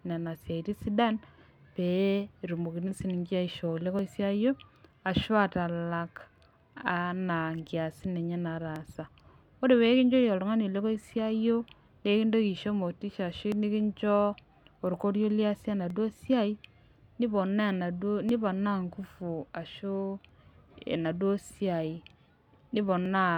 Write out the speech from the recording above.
nena siaitin sidan pee etumokini sininche aishoo olekoisiayio ashu atalak anaa nkiasin enye nataasa ore pekinchori oltung'ani olekoisiayio nekintoki aisho motisha ashu nekincho orkorio liasie enaduo siai niponaa enaduo niponaa ingufu ashu enaduo siai niponaa